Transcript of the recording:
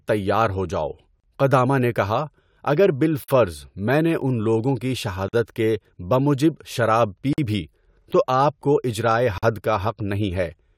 تیار ہو جاؤ، قدامہ نے کہا، اگر بالفرض میں نے ان لوگوں کی شہادت کے بموجب شراب پی بھی تو آپ کو اِجرائے حد کا حق نہیں ہے۔